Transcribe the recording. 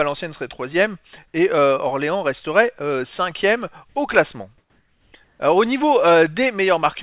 Valenciennes serait troisième et euh, Orléans resterait euh, cinquième au classement. Euh, au niveau euh, des meilleurs marqueurs,